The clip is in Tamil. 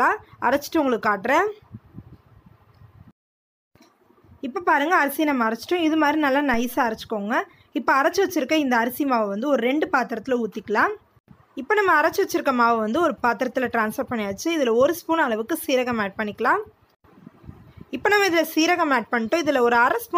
அரைச்சிட்டு உங்களுக்கு காட்டுறேன் இப்போ பாருங்கள் அரிசி நம்ம அரைச்சிட்டோம் இது மாதிரி நல்லா நைஸாக அரைச்சிக்கோங்க இப்போ அரைச்சி வச்சுருக்க இந்த அரிசி மாவை வந்து ஒரு ரெண்டு பாத்திரத்தில் ஊற்றிக்கலாம் இப்போ நம்ம அரைச்சி வச்சுருக்க மாவை வந்து ஒரு பாத்திரத்தில் ட்ரான்ஸ்ஃபர் பண்ணியாச்சு இதில் ஒரு ஸ்பூன் அளவுக்கு சீரகம் ஆட் பண்ணிக்கலாம் இப்போ நம்ம இதில் சீரகம் ஆட் பண்ணிட்டோம் இதில் ஒரு அரை ஸ்பூன்